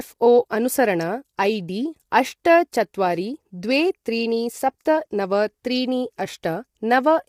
ई.पी.एफ़्.ओ.अनुसरण I D अष्ट चत्वारि द्वे त्रीणि सप्त नव त्रीणि अष्ट नव